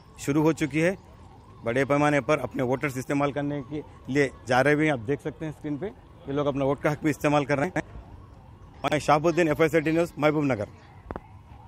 शुरू हो चुकी है बड़े पैमाने पर अपने वोटर्स इस्तेमाल करने के लिए जा रहे भी हैं आप देख सकते हैं स्क्रीन पे ये लोग अपना वोट का हक भी इस्तेमाल कर रहे हैं मैं शाहबुद्दीन एफ एस न्यूज़ महबूब नगर